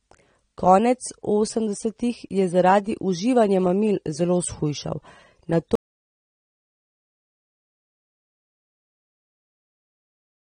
Konec osemdesetih je zaradi uživanja mamil zelo shujšal, nato znebil.